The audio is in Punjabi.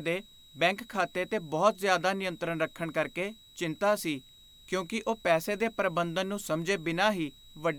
ਦੇ ਬੈਂਕ ਖਾਤੇ 'ਤੇ ਬਹੁਤ ਜ਼ਿਆਦਾ ਨਿਯੰਤਰਣ ਰੱਖਣ ਕਰਕੇ ਚਿੰਤਾ ਸੀ ਕਿਉਂਕਿ ਉਹ ਪੈਸੇ ਦੇ ਪ੍ਰਬੰਧਨ ਨੂੰ ਸਮਝੇ ਬਿਨਾਂ ਹੀ ਵੱਡੇ